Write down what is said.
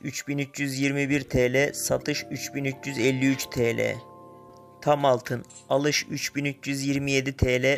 3321 TL, satış 3353 TL. Tam altın. Alış 3327 TL,